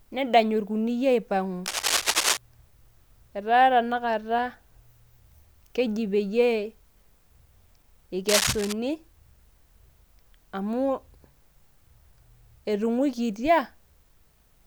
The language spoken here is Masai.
nedany orkunyia aipang'u. etaa tenakata keji pee eikesuni amu etung'uikitia